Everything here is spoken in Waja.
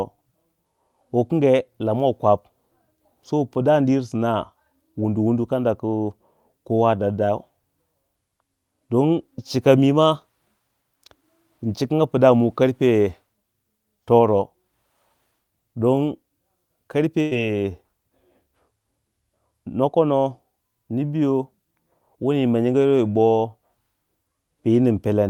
wu kinge lamu wei kwap so pda ni yir sina wundu wundu kadda ku kowa dardau ding chika mi ma in cikinga pdamiu karpe toro don karpe nokono nibiyo wini ma nyinga yirwei yibo pyu ning pelendi